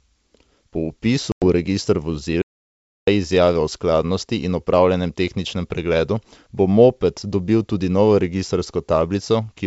Po vpisu v register vozil, izjave o skladnosti in opravljenem tehničnem pregledu bo moped dobil tudi novo registrsko tablico, ki